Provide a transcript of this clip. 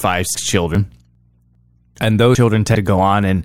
five, six children, and those children tend to go on and